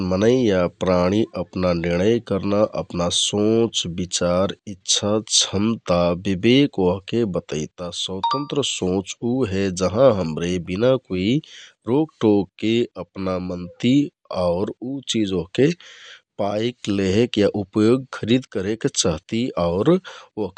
मनै या प्राणी अपना निर्णय करना, अपना सोंच, विचार, इच्छा, क्षमता, विवेक वहके बतैता । स्वतन्त्रत सोंच उ हे जहाँ हमरे बिना कुइ रोक टोके अपना मनति और उ चिझ वहके पाइक, लेहेक या उपयोग, खरिद करेक चहति और वहका